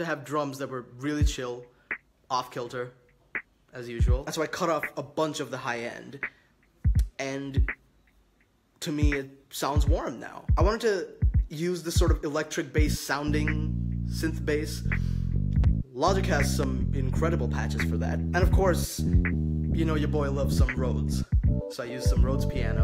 to have drums that were really chill, off kilter, as usual. And so I cut off a bunch of the high end. And to me, it sounds warm now. I wanted to use this sort of electric bass sounding synth bass. Logic has some incredible patches for that. And of course, you know your boy loves some Rhodes. So I used some Rhodes piano.